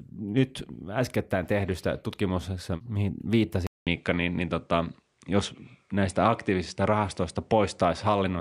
nyt äskettäin tehdystä tutkimuksessa, mihin viittasit Miikka, niin, niin tota, jos näistä aktiivisista rahastoista poistaisi